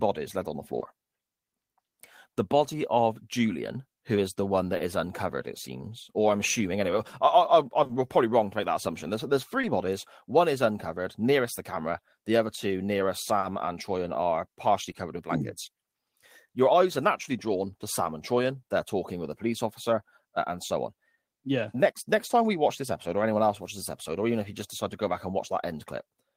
bodies led on the floor. The body of Julian, who is the one that is uncovered, it seems. Or I'm assuming, anyway. I, am probably wrong to make that assumption. There's, there's three bodies. One is uncovered, nearest the camera. The other two, nearer Sam and Troian, are partially covered with hmm. blankets. Your eyes are naturally drawn to Sam and Troian. They're talking with a police officer uh, and so on. Yeah. Next next time we watch this episode, or anyone else watches this episode, or even if you just decide to go back and watch that end clip,